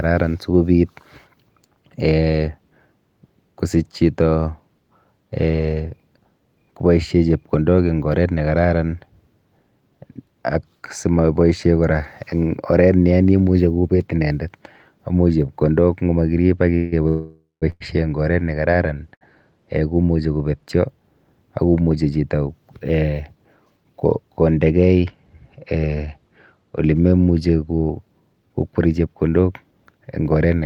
nekararan sikobit um kosich chito um kopoishe chepkondok eng oret nekararan ak simoboishe kora eng oret neya nimuche kobet inendet amu chepkondok nkomakirip ak kepoishe eng oret nekararan um komuchi kopetyo ak komuchi chito um kondekei um olememuchi kokweri chepkondok eng oret